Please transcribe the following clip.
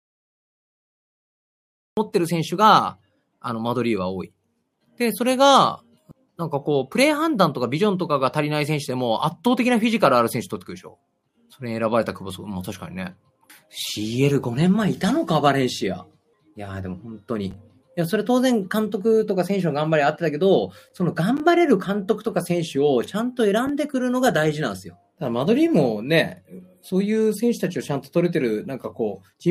持ってる選手が、あの、マドリーは多い。で、それが、なんかこう、プレー判断とかビジョンとかが足りない選手でも、圧倒的なフィジカルある選手取ってくるでしょ。それに選ばれた久保も確かにね。CL5 年前いたのか、バレンシア。いやでも本当に。いや、それ当然監督とか選手の頑張りあってたけど、その頑張れる監督とか選手をちゃんと選んでくるのが大事なんですよ。だからマドリーもね、そういう選手たちをちゃんと取れてる、なんかこう、地